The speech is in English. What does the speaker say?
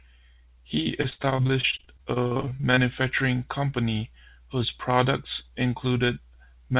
He established a manufacturing company whose products included